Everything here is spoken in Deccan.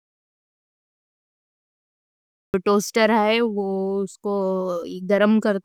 جو ٹوسٹر ہے وہ اس کو گرم کرتا،